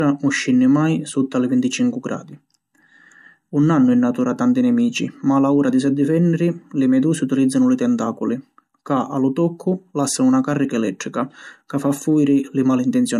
‘un scinni mai sutta li vinticincu gradi. ‘Un hannu in natura tanti nemici ma a la ura di si addifènniri, li medusi, utilìzzanu li tentàculi ca, a lu toccu, làssanu na càrrica elèttrica ca fa fujiri li mali intenzionati.